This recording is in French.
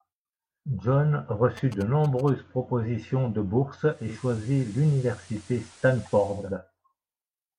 John reçu de nombreuses propositions de bourses et choisi l'Université Stanford.